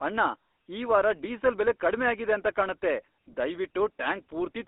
ಅಣ್ಣ, ಈ ವಾರ ಡೀಸೆಲ್ ಬೆಲೆ ಕಡ್ಮೆ ಆಗಿದೆ ಅಂತ ಕಾಣತ್ತೆ. ದಯ್ವಿಟ್ಟು ಟ್ಯಾಂಕ್ ಪೂರ್ತಿ